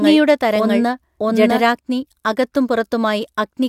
അഗ്നിയുടെ തരങ്ങൾ, ഒന്ന്, ജഠരാഗ്നി അകത്തും പുറത്തുമായി അഗ്നിക്ക്